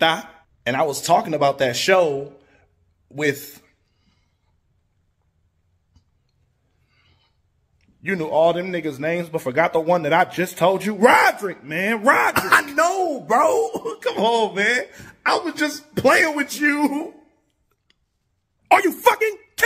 And I was talking about that show with You knew all them niggas' names, but forgot the one that I just told you. Roderick, man. Roderick. I know, bro. Come on, man. I was just playing with you. Are you fucking